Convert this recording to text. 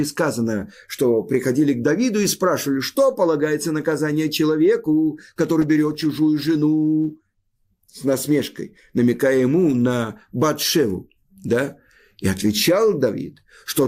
сказано, что приходили к Давиду и спрашивали, что полагается наказание человеку, который берет чужую жену с насмешкой, намекая ему на Батшеву, да? И отвечал Давид, что